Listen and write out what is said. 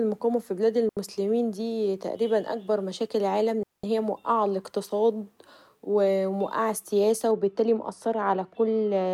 المقامه في بلاد المسلمين دي تقريبا اكبر مشاكل العالم لأنها موقعه الاقتصاد و موقعه السياسيه و بالتالي و بالتالي مأثره علي كل